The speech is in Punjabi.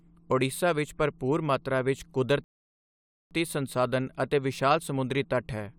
ਓਡੀਸ਼ਾ ਵਿੱਚ ਭਰਪੂਰ ਮਾਤਰਾ ਵਿੱਚ ਕੁਦਰਤੀ ਸੰਸਾਧਨ ਅਤੇ ਵਿਸ਼ਾਲ ਸਮੁੰਦਰੀ ਤਟ ਹੈ।